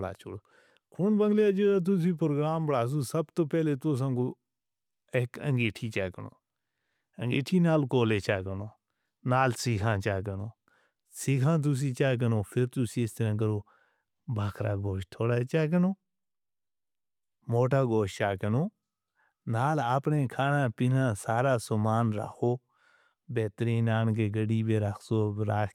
بڑھاؤ۔ کن بندلیا جیوے تسی پروگرام بڑھاؤ۔ سب تو پہلے تسان کو ایک انگیٹھیاں کرنو۔ انگیٹھیاں نال کوڑے کرنو۔ نال سکھاں کرنو۔ سکھاں تسی کرنو۔ پھر تسی اس طرح کرو۔ بخراں گوشت تھوڑا ہے کرنو۔ موٹا گوشت کھاؤ۔ نال اپنے کھانا پینا سارا سمان راہو۔ بہترین آنکھیں گڑی بھی راہ سو۔ راشکے